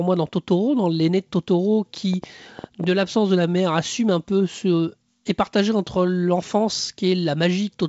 moi dans Totoro, dans l'aîné de Totoro qui, de l'absence de la mère, assume un peu ce. est partagé entre l'enfance qui est la magie de